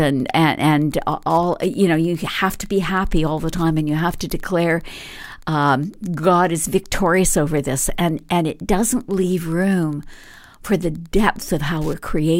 and, and and all you know you have to be happy all the time and you have to declare um, god is victorious over this and and it doesn't leave room for the depth of how we're created